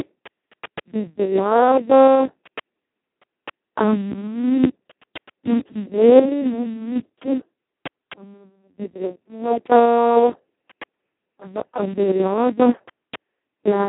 bibilava, ama-mantingôry na mandotro, a-biby lapata, a-amboalava,